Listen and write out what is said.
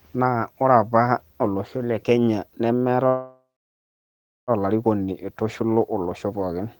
naa ore apa olosho le Kenya nemeetae olarikoni oitushulu olosho pookin.